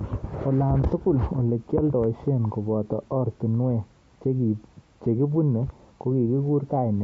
Olatugul olekialdoishie koboto oratunwek chekibune kokikur kainenyi